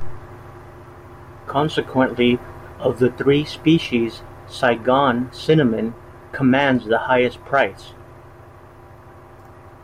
Consequently, of the three species, Saigon cinnamon commands the highest price.